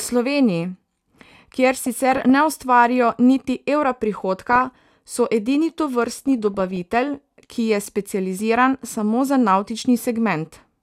Sloveniji, kjer sicer ne ustvarijo niti evra prihodka, so edini tovrstni dobavitelj, ki je specializiran samo za navtični segment.